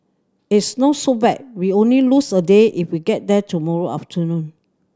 it's not so bad we only lose a day if we get there tomorrow afternoon